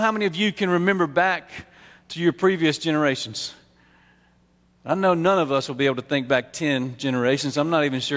how many of you can remember back to your previous generations. I know none of us will be able to think back 10 generations. I'm not even sure